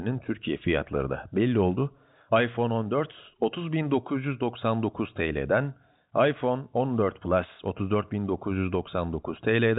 Türkiye fiyatları da belli oldu. iPhone 14 30.999 TL'den, iPhone 14 Plus 34.999 TL'den,